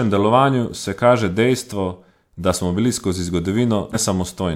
delovanju se kaže dejstvo, da smo bili skozi zgodovino nesamostojni.